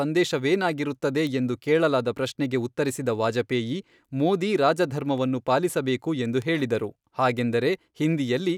ಸಂದೇಶವೇನಾಗಿರುತ್ತದೆ ಎಂದು ಕೇಳಲಾದ ಪ್ರಶ್ನೆಗೆ ಉತ್ತರಿಸಿದ ವಾಜಪೇಯಿ, ಮೋದಿ ರಾಜಧರ್ಮವನ್ನು ಪಾಲಿಸಬೇಕು ಎಂದು ಹೇಳಿದರು, ಹಾಗೆಂದರೆ, ಹಿಂದಿಯಲ್ಲಿ,